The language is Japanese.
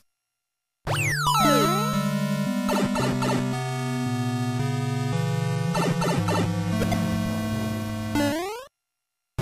Bye.